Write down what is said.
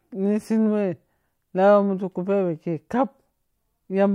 nisin wɛ lawhe manti ku pheɓhe ke kaap yamba